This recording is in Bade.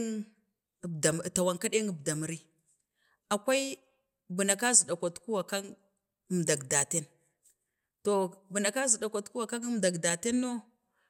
obda min, tawan ka ɗeng abda miri, akwai, bunak baziɗa kont kuwa kang əmdak dateen, to bunak keriɗakon, hungo kah əmdak daten no,